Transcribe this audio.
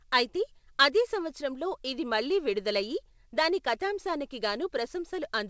అయితే, అదే సంవత్సరంలో ఇది మళ్ళీ విడుదల అయి, దాని కథాంశానికి గాను ప్రశంసలు